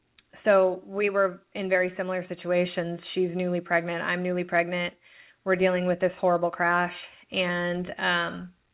so we were in very similar situations. She's newly pregnant. I'm newly pregnant. We're dealing with this horrible crash, and um,